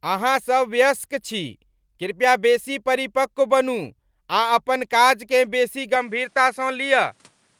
अहाँ सभ वयस्क छी! कृपया बेसी परिपक्व बनू आ अपन काजकेँ बेसी गम्भीरतासँ लिय ।